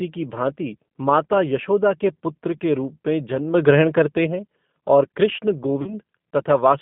की भॉति माता यशोदा के पुत्र के रूप में जन्म ग्रहण करते हैं और कृष्ण गोविंद तथा